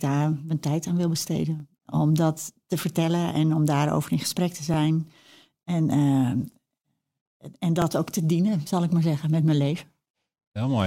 daar mijn tijd aan wil besteden om dat te vertellen en om daarover in gesprek te zijn. En, eh, en dat ook te dienen, zal ik maar zeggen, met mijn leven. Heel mooi.